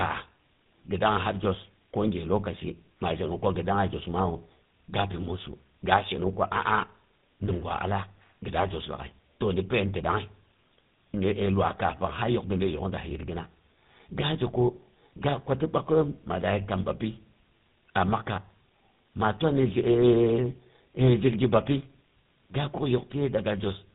kaah ghi dangah hai jos ko ge lokaci macin ko ghi danghai jos nawu gaa pi musu ga a shenong ka a'a nimgwa a lak ghi da jos laagh ai to ni pain ti danghai. Ni aeh luwai kaas pang ha yok ghi dai yokhn dang hi yitghina. Ga jeko ga kwa ti ɓakaiyom ma da ye kam bapi a makka ma twa ni a jirgi bapi ga kuk yok tiye daga jos